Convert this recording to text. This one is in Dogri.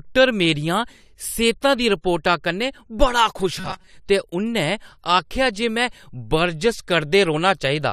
डाक्टर मेरियें सेह्‌ता दी रिपोर्टा कन्नै बड़ा खुश हा ते उʼन्नै आखेआ जे में बरजश करदे रौह्‌ना चाहिदा।